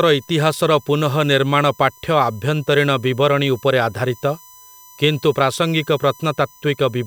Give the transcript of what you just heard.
ଇତିହାସର ପୁନଃନିର୍ମାଣ ପାଠ୍ୟ ଆଭ୍ୟନ୍ତରୀଣ ବିବରଣୀ ଉପରେ ଆଧାରିତ, କିନ୍ତୁ ପ୍ରାସଙ୍ଗିକ ପ୍ରତ୍ନତାତ୍ତ୍ୱିକ